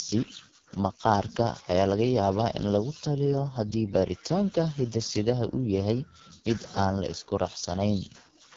maqaarka ayaa laga yaabaa in lagu taliyo haddii baaritaanka hidde-sidaha uu yahay mid aan la isku raacsanayn.